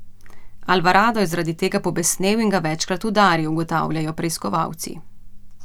Alvarado je zaradi tega pobesnel in ga večkrat udaril, ugotavljajo preiskovalci.